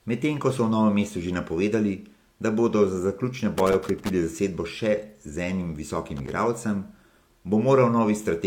Medtem ko so v Novem mestu že napovedali, da bodo za zaključne boje okrepili zasedbo še z enim visokim igralcem, bo moral novi strateg